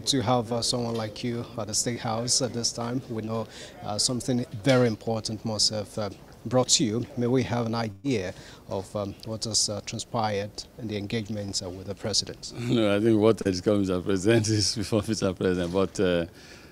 to have uh, someone like you at the State House at this time. We know uh, something very important must have uh, brought to you. May we have an idea of um, what has uh, transpired in the engagement uh, with the President? No, I think what has come to President is before Mr. President, but